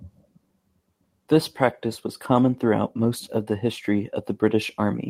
This practice was common throughout most of the history of the British Army.